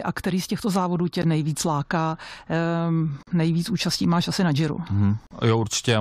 a který z těchto závodů tě nejvíc láká? Ehm, nejvíc účastí máš asi na Giro. Mm-hmm. Jo, určitě, já